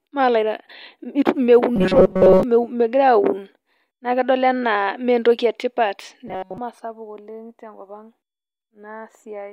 lara meunito duoo megirae aun naa kedol anaa mmee entoki etipat niaku mmee sapuk oleng tenkop ang ina siai